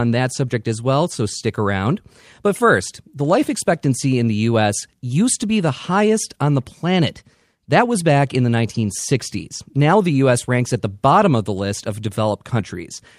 that subject as well. So stick around. But first, the life expectancy in the U.S. used to be the highest on the planet. That was back in the 1960s. Now the U.S. ranks at the bottom of the list of developed countries.